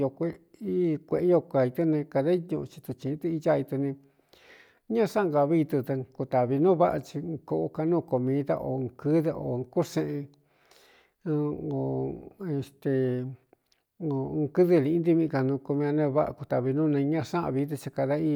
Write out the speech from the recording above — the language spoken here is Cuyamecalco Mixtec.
kuíi kuēꞌe io kaitɨ́ ne kāda íñuꞌu ci tu xīin tɨ icá itɨ ne ña sáꞌan nkaꞌví i tɨ ɨ kutāvī nú váꞌa ti nkoꞌu ka nú komida o kɨɨ́ de ō kúxeꞌen o eokɨdɨ liꞌi ntimiꞌi ka nu komiꞌ a ne áꞌa kutavī nú ne ña sáꞌan vií dɨ e kāda á i